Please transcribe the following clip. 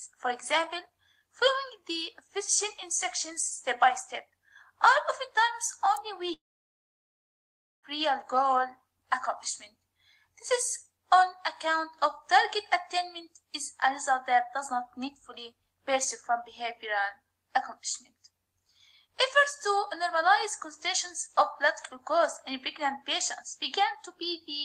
For example, following the physician instructions step by step are oftentimes only real goal accomplishment. This is on account of target attainment is a result that does not needfully pursue from behavioral accomplishment. First, two normalised concentrations of blood glucose in pregnant patients began to be the